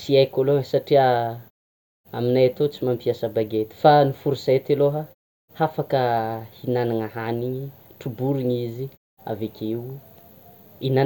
tsy haiko aloha satria aminay atô tsy mampiasa bagety fa ny fourchette aloha hafaka hinanana hanina troborina izy, avekeo hinanana